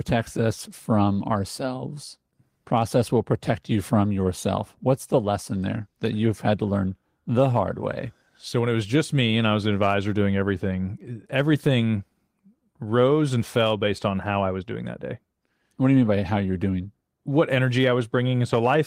protects us from ourselves. Process will protect you from yourself. What's the lesson there that you've had to learn the hard way? So when it was just me and I was an advisor doing everything, everything rose and fell based on how I was doing that day. What do you mean by how you're doing? What energy I was bringing. And so life